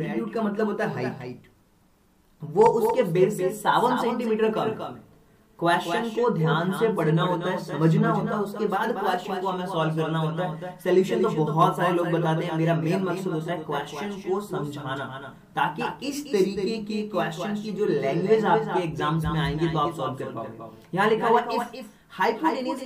है एल्टीट्यूड का मतलब होता है हाइट वो उसके बेस से सेवन सेंटीमीटर कम है क्वेश्चन को ध्यान से पढ़ना होता है समझना होता है उसके बाद क्वेश्चन को हमें सॉल्व करना होता है सोल्यूशन तो बहुत सारे लोग बताते हैं मेरा मेन मकसद होता है क्वेश्चन को समझाना ताकि इस तरीके के क्वेश्चन की जो लैंग्वेज आपके एग्जाम्स में आएंगी तो आप सॉल्व कर पाओगे यहां लिखा हुआ इफ हाइपोटेनिस